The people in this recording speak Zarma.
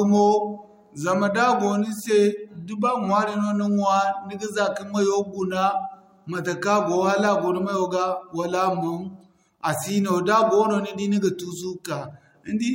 gumo. Zama da go ni se, da ba ɲwaari no ni ɲwaa, ni ga za kin mayo guna matekaŋ a go hala a go ni mayo gaa, wala mo a sino. Da goono ni di ni ga tuusu ka'ka ni di